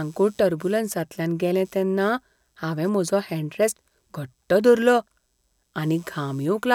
भिरांकूळ टर्ब्युलंसांतल्यान गेलें तेन्ना हांवें म्हजो हॅंडरॅस्ट घट्ट धरलो आनी घाम येवंक